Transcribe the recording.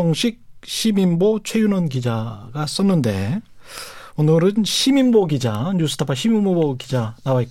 조성식, 시민보, 최윤원 기자가 썼는데 오늘은 시민보 기자, 뉴스타파 시민보 기자 나와